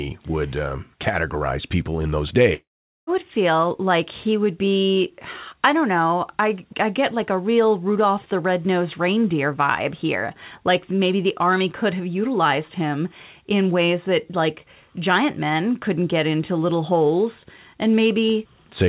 would um, categorize people in those days. would feel like he would be, I don't know. I I get like a real Rudolph the Red Nosed Reindeer vibe here. Like maybe the army could have utilized him in ways that like giant men couldn't get into little holes, and maybe save